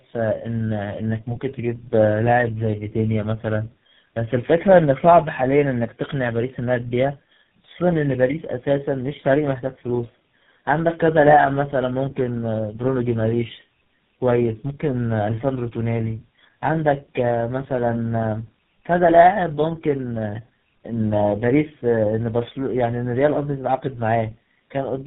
آه، ان انك ممكن تجيب آه، لاعب زي فيتينيا مثلا بس الفكره ان صعب حاليا انك تقنع باريس انها تبيع خصوصا ان باريس اساسا مش فريق محتاج فلوس عندك كذا لاعب مثلا ممكن آه، برونو جيماريش كويس ممكن آه، اليساندرو تونالي عندك آه، مثلا آه، كذا لاعب ممكن آه، ان آه، باريس آه، ان برشلونه يعني ان ريال قصدي تتعاقد معاه كان قدامك